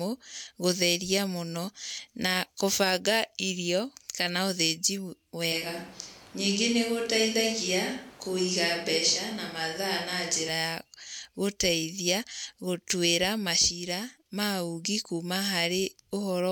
gũtheria mũno, gũbanga irio kana ũthĩnji wega. Ningĩ nĩ gũteithagia kũiga mbeca na mathaa na njĩra ya gũteithia gũtwĩra macira ma uugi kuuma harĩ ũhoro